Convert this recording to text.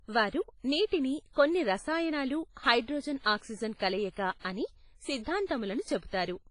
వారు నీటిని కొన్ని రసాయనాలు హైడ్రోజన్ ఆక్సిజన్ కలయిక అని సిద్ధాంతములను చెప్పుతారు.